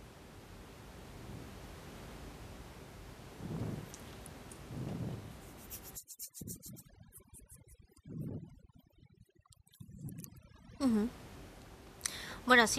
Bueno, sí,